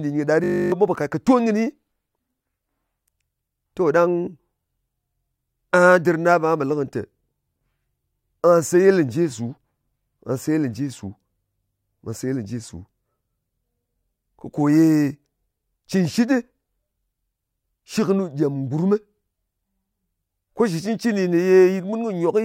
nɗin kɨ ɗa ɗi, mwa pò kàt kɨ ton kɨni. To, ɗang aha dɨr na ɓa nga pò lɨ kɨnɨ tè, nga seyɨl njesu, nga seyɨl njesu. Nga seyɨl njesu kɨ kò ye cɨn shit ɗɨ nshɨknu gyem gurmɨ. Ko shɨ cɨncɨni ne ye yɨt mun kɨ nyoki,